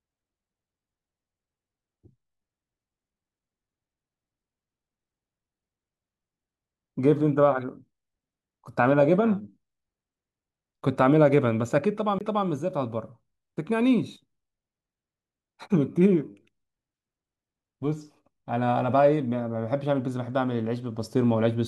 جبت انت بقى عجينة. كنت عاملها جبن كنت عاملها جبن بس اكيد طبعا مش زي بتاعت بره تقنعنيش بكتير. بص انا انا بقى ايه ما ما بحبش اعمل بيتزا بحب اعمل العيش بالبسطرمه والعيش